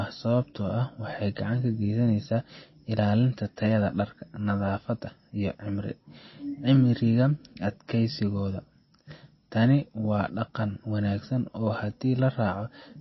ah, sababtoo ah waxay gacan ka geysanaysaa ilaalinta tayada dharka, nadaafadda, iyo cimriga adeegsigooda. Tani waa dhaqan wanaagsan oo haddii la raaco